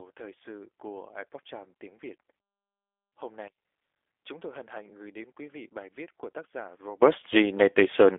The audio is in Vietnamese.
Thời sự của Epoch Times tiếng Việt. Hôm nay, chúng tôi hân hạnh gửi đến quý vị bài viết của tác giả Robert G. Nathanson